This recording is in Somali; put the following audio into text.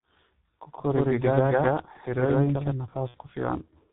Ku kori digaaga xirooyinka leh nafaas ku filan.